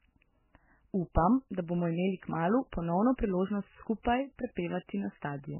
Upam, da bomo imeli kmalu ponovno priložnost skupaj prepevati na stadionu.